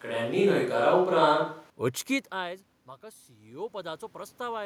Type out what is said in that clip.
शेंकड्यांनी न्हयकारां उपरांत अचकीत आयज म्हाका सी. ई. ओ पदाचो प्रस्ताव